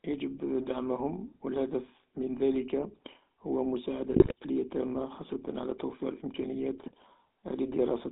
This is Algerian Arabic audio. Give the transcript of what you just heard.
يجب دعمهم و الهدف من ذلك هو مساعدة اليتامى خاصة على توفير الإمكانيات لدراستهم